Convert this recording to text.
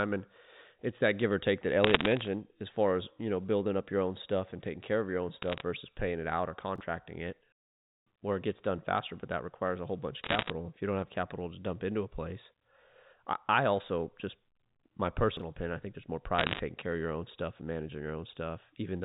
and it's that give or take that Elliot mentioned as far as, you know, building up your own stuff and taking care of your own stuff versus paying it out or contracting it where it gets done faster, but that requires a whole bunch of capital. If you don't have capital to dump into a place, I also just my personal opinion, I think there's more pride in taking care of your own stuff and managing your own stuff, even